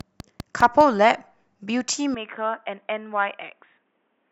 Couple Lab Beautymaker and N Y X